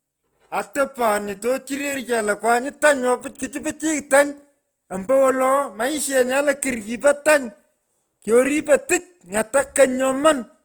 Otopan nyu to chirerchan lo kwanyi tany nyokchi pichiy tany. ombowolo maishenyan lokurr kipo tony. Kyoripon tich ng’ata kony nyoman.